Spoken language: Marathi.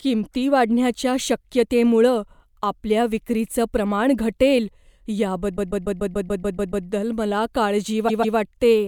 किंमती वाढण्याच्या शक्यतेमुळं आपल्या विक्रीचं प्रमाण घटेल याबद्दल मला काळजी वाटतेय.